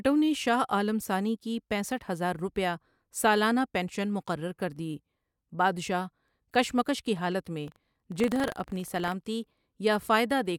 نے شاہ عالم ثانی کی پینسٹھ ہزار روپیہ سالانہ پنشن مقرر کردی بادشاہ کشمکش کی حالت میں جدھر اپنی سلامتی یا فائدہ